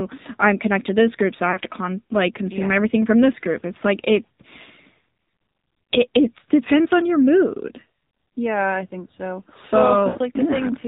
I'm connected to this group, so I to con like consume yeah. everything from this group. It's like it. It, it depends on your mood. Yeah, I think so. So, because well, like the yeah. thing